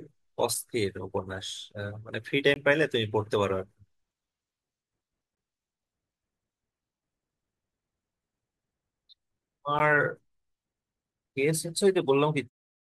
অস্থির উপন্যাস আহ, মানে ফ্রি টাইম পাইলে তুমি পড়তে পারো আর কেস হচ্ছে ওই যে বললাম কি চুয়ান্নটা